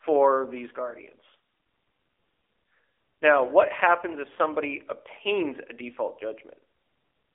for these guardians. Now, what happens if somebody obtains a default judgment?